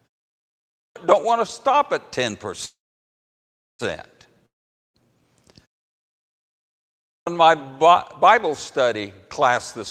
want, don't want to stop at 10%. in my Bible study class this